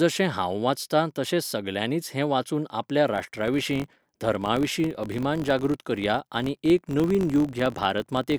जशें हांव वाचता तशें सगल्यानीच हें वाचून आपल्या राष्ट्रा विशीं , धर्मा विशीं अभिमान जागृत करया आनी एक नवीन यूग ह्या भारत माते